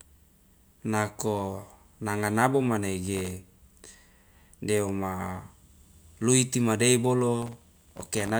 Nako nanga nabo manege dewoma luiti madei bolo okia